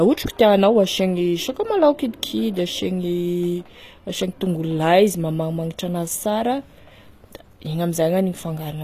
ohatry ka tianao, asiagny sakamalaho kidikidy, asiagny asiagny tongolo lay izy mahamagnimagnitry an'azy sara, da igny amin'izay gn'aniny fangarony